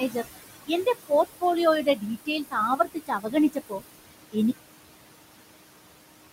manager എന്‍റെ പോർട്ട്ഫോളിയോയുടെ details ആവർത്തിച്ച് അവഗണിച്ചപ്പോ, എനിക്ക്